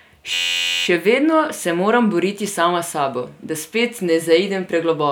Še vedno se moram boriti sama s sabo, da spet ne zaidem pregloboko.